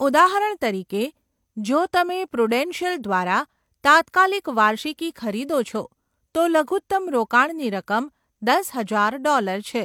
ઉદાહરણ તરીકે, જો તમે પ્રુડેન્શિયલ દ્વારા તાત્કાલિક વાર્ષિકી ખરીદો છો, તો લઘુત્તમ રોકાણની રકમ દસ હજાર ડોલર છે.